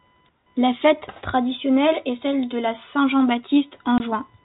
La fête traditionnelle est celle de la Saint-Jean-Baptiste en juin.